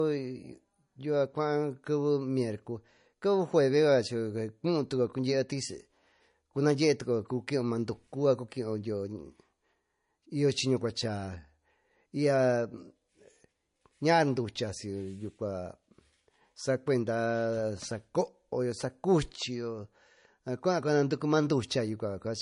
jueve cuutu cuyo cundye eyo cukiyo maaducku y yo chiño cuachaa y ya naary uenasiyo sacuenda sacooyo sacuchiyo cuayo cuna ducuyo ma ducha yucua